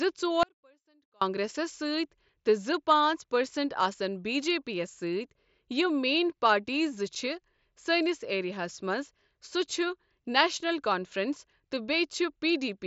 زٕ ژور کانگریسس سۭتۍ تہٕ زٕ پانٛژھ پٔرسنٛٹ آسن بی جے پی یَس سۭتۍ یِم مین پارٹیٖز زٕ چھِ سٲنِس ایریاہَس منٛز سُہ چھُ نیشنَل کانفرنس تہٕ بٚییہِ چھُ پۍ ڈی